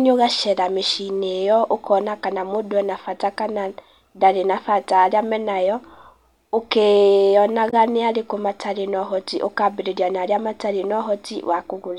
nĩ ũgacera mĩciĩ-inĩ ĩyo ũkona kana mũndũ ena bata kana ndarĩ na bata, arĩa menayo, ũkionaga nĩ arĩkũ matarĩ na ũhoti ũkambĩrĩria na arĩa matarĩ na ũhoti wa kũgũra